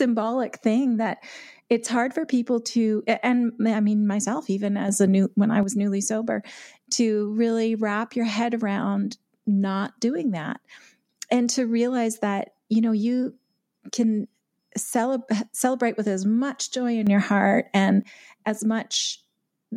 symbolic thing that it's hard for people to and i mean myself even as a new when i was newly sober to really wrap your head around not doing that and to realize that you know you can celebrate with as much joy in your heart and as much